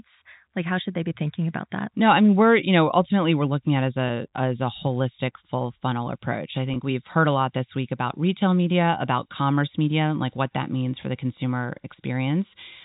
Eats? Like how should they be thinking about that? No, I mean we're, you know, ultimately we're looking at as a as a holistic full funnel approach. I think we've heard a lot this week about retail media, about commerce media, and like what that means for the consumer experience.